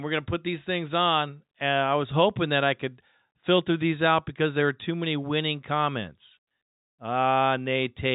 we're going to put these things on. And I was hoping that I could filter these out because there are too many winning comments. Ah, nate,